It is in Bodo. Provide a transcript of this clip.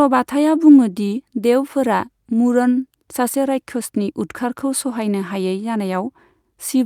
सल'बाथाया बुङो दि देवफोरा, 'मुरन', सासे रायक्षसनि उदखारखौ सहायनो हायै जानायाव, शिवनि